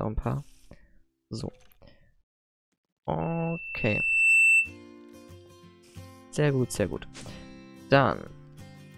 noch ein paar. So. Okay. Sehr gut, sehr gut. Dann